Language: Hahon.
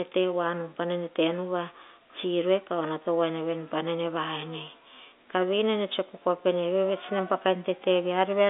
tevoa nu, pa nene tevoa nu va tsiroe, ka onoto vai veni, pa nene va en ei. Tsoeko kua pene, vevets nom a kain tete via. Ar via